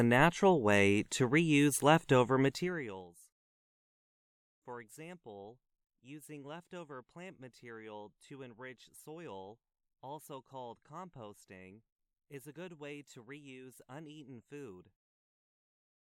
a natural way to reuse leftover materials. For example, using leftover plant material to enrich soil, also called composting, is a good way to reuse uneaten food.